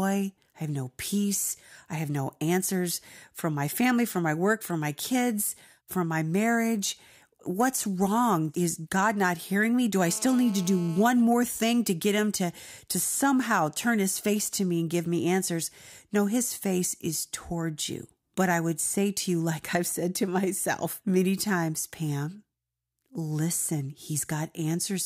I have no peace, I have no answers from my family, from my work, from my kids, from my marriage what's wrong? Is God not hearing me? Do I still need to do one more thing to get him to, to somehow turn his face to me and give me answers? No, his face is towards you. But I would say to you, like I've said to myself many times, Pam, listen. He's got answers